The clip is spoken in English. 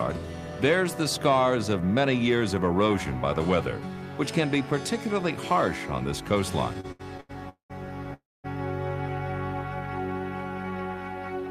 bears the scars of many years of erosion by the weather, which can be particularly harsh on this coastline.